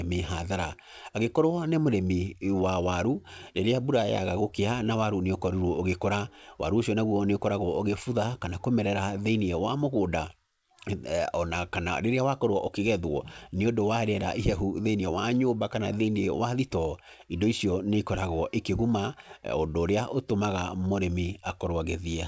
mũrĩmi hathara. Angĩkorwo nĩ mũrĩmi wa waru, rĩrĩa mbura yaga gũkĩa na waru nĩ ũkorirwo ũgĩkũra, waru ũcio naguo nĩ ũkoragwo ũgĩbutha kana kũmerera thĩinĩ wa mũgũnda ona kana rĩrĩa wakorwo ũkĩgethwo nĩũndũ wa rĩera ihehu thĩinĩ wa nyũmba kana thĩinĩ wa thitoo, indo icio nĩ ikoragwo ikĩguma, ũndũ ũrĩa ũtũmaga mũrĩmi akorwo agĩthiĩ